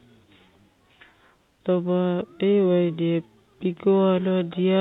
taupa ewaidia piko aloadia